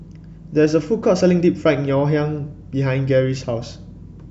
there's a food court selling Deep Fried Ngoh Hiang behind Gerry's house